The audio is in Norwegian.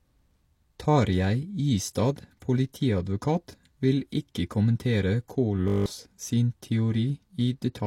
Tarjei Istad , politiadvokat , vil ikke kommentere Kolås sin teori i